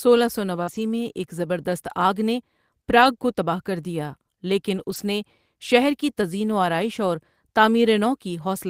سولہ سو نواسی میں، ایک زبردست آگ نے پراگ کو تباہ کر دیا، لیکن اس نے شہر کی تزئین و آرائش اور تعمیر نو کی حوصلہ